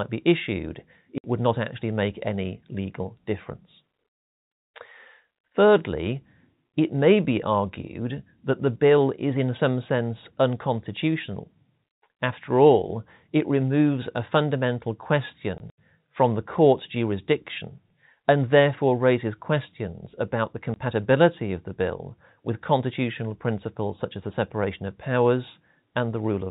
be issued, it would not actually make any legal difference. Thirdly, it may be argued that the bill is in some sense unconstitutional after all, it removes a fundamental question from the court's jurisdiction and therefore raises questions about the compatibility of the bill with constitutional principles such as the separation of powers and the rule